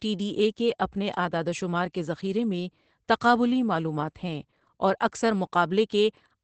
T D A کے اپنے اعدادوشمار کے ذخیرے میں تقابلی معلومات ہیں اور اکثر مقابلے کے